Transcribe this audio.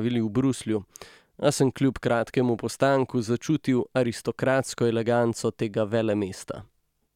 v Bruslju, a sem kljub kratkemu postanku začutil aristokratsko eleganco tega velemesta.